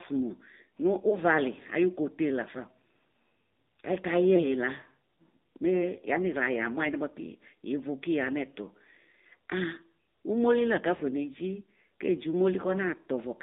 asm nʋ walɩ, ayʋ, kote, lafa, ɛkayɛyi la mɛ yamixla, yamʋ, alɛbakɩ yevo kuya nɛtu aa, omoli lakafɔnɛdzi kedzi ʋmoli kɔnatɛ, ɔvɔ